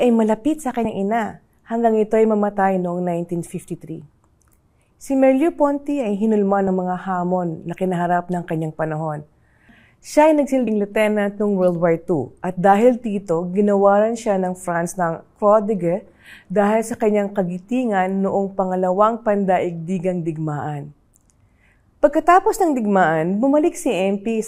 ay malapit sa kanyang ina hanggang ito ay mamatay noong 1953. Si Merleau-Ponty ay hinulma ng mga hamon na kinaharap ng kanyang panahon. Siya ay nagsilbing lieutenant noong World War II at dahil dito, ginawaran siya ng France ng Croix de Guerre dahil sa kanyang kagitingan noong pangalawang pandaigdigang digmaan. Pagkatapos ng digmaan, bumalik si MP